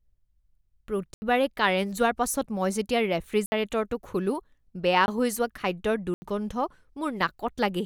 প্ৰতিবাৰে কাৰেণ্ট যোৱাৰ পাছত মই যেতিয়া ৰেফ্ৰিজাৰেটৰটো খোলো, বেয়া হৈ যোৱা খাদ্যৰ দুৰ্গন্ধ মোৰ নাকত লাগেহি